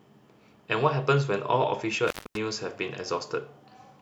and what happens when all official avenues have been exhausted